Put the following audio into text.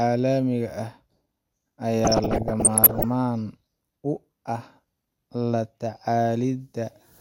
caalamiga ah ayaa lagama maarmaan u ah la tacaalida